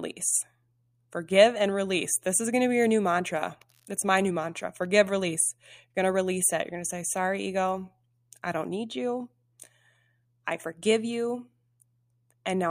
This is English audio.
release. Forgive and release. This is going to be your new mantra. It's my new mantra. Forgive, release. You're going to release it. You're going to say, Sorry, ego. I don't need you. I forgive you. And now